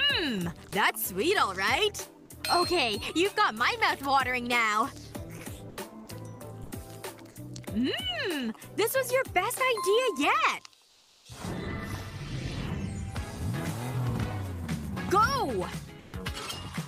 Mmm. That's sweet, alright. Okay, you've got my mouth watering now. Mmm. This was your best idea yet. Go!